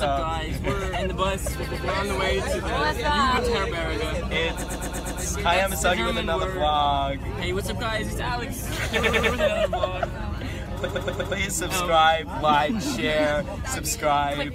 up? guys? We're in the bus. We're on the way to the Jugendherberge. It's Kai Yamasaki with another word. vlog. Hey, what's up, guys? It's Alex here with another vlog. Please subscribe, um, like, share, subscribe, and